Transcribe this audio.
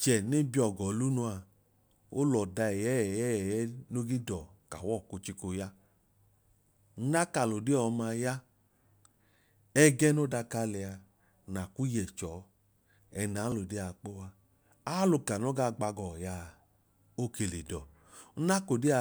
ne biyọọ g'ọlunu a olọda ẹyẹẹyẹẹyẹi no ge dọọ kawọọ ko chiko yaa. Nna k'alodee ọma ya ẹgẹ no daka lẹa na kuu yẹchọọ ẹnaa l'odee a kpo a, aluka no gaa gbagaa oyaa oke ledọọ nna k'odee